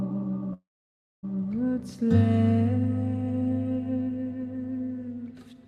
left